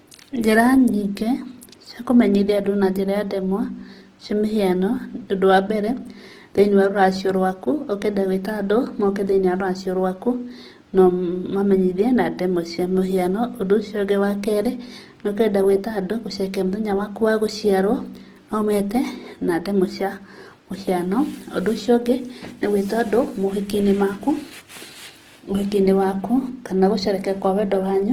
Njĩra nyingĩ, cia kũmenyithia andũ na njĩra ya ndemwa, cia mĩhiano, ũndũ wambere, thĩinĩ wa rũracio rwaku, ũkĩenda gũĩta andũ, moke thiĩnĩ wa rũracio rwaku, no ũmamenyithĩe na ndemwa cia mũhiano. Ũndũ ũcio ũngĩ wakerĩ, ũkĩenda gũĩta andũ moke gũcerehekea mũthenya waku wa gũciarwo, no ũmete, na ndemwa cia mũhiano. Ũndũ ũcio ũngĩ, nĩ gũĩta andũ mohiki-inĩ maku, ũhiki-inĩ waku, kana gũcerehekea kwa wendo wanyu,